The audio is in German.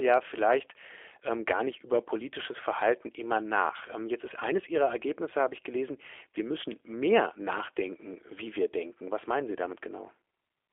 ja vielleicht ähm, gar nicht über politisches Verhalten immer nach. Ähm, jetzt ist eines Ihrer Ergebnisse, habe ich gelesen, wir müssen mehr nachdenken, wie wir denken. Was meinen Sie damit genau?